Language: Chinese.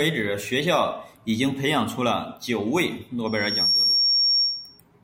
为止学校已经培养出了九位诺贝尔奖得主。